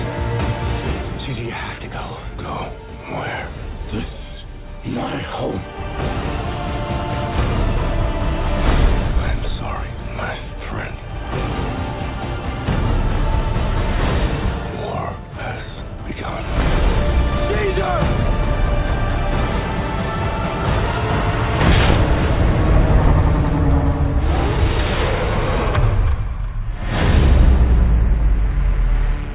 Gigi, you have to go. Go home.